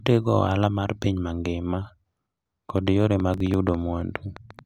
Otego ohala mar piny mangima kod yore mag yudo mwandu.